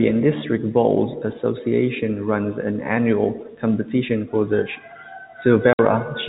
and District Bowls Association runs an annual competition for the Silvera